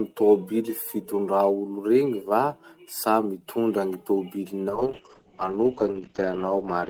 tobily fitondrà olo regny va sa mitondra gny tobilinao manoka gny tianao mare?